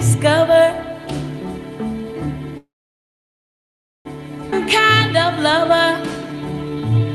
discover certain kind of lover.